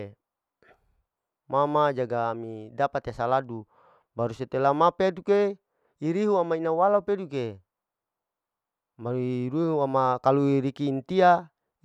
ma ma jaga ami dapat wasaladu baru setelah ma peduke, irihu mana ula wala peduke, mari irui ama kalu rikiintia